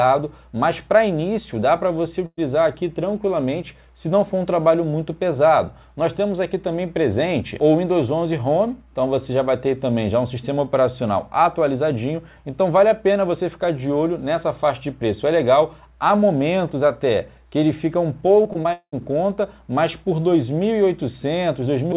mas para início dá para você utilizar aqui tranquilamente se não for um trabalho muito pesado. Nós temos aqui também presente o Windows 11 Home, então você já vai ter também já um sistema operacional atualizadinho, então vale a pena você ficar de olho nessa faixa de preço. É legal, Há momentos até que ele fica um pouco mais em conta, mas por 2.800,